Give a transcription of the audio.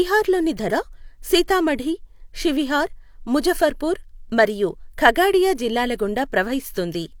బీహార్లోని దర్భంగా, సీతామఢీ, షివిహార్, ముజఫర్పూర్ మరియు ఖగడియా జిల్లాల గుండా ప్రవహిస్తుంది.